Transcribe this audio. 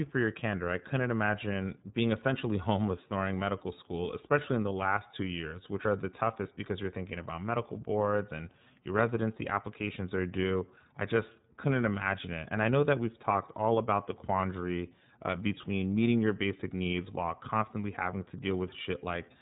you for your candor. I couldn't imagine being essentially homeless during medical school, especially in the last two years, which are the toughest because you're thinking about medical boards and your residency applications are due. I just couldn't imagine it. And I know that we've talked all about the quandary uh, between meeting your basic needs while constantly having to deal with shit like